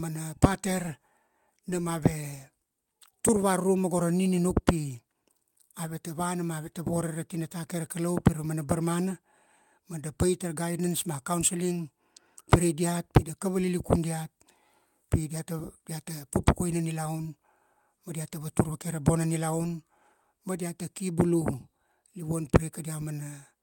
auamana Pater, nam ave tur varurung ma go ra ninunuk pi, aveta vana ma veta vore ra tinata kai ra Kalau tara mana barmana, ma da pait ra guidance ma counselling, pirai diat pi da kav valiliku diat, pi diata, diata pupukuai na nilaun, ma diata vatur vake ra bona nilaun, ma diata kibulu, livuan pire kadia mana